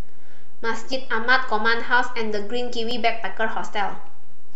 Masjid Ahmad Command House and The Green Kiwi Backpacker Hostel